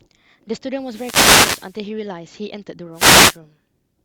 the student was very confused until he realised he entered the wrong classroom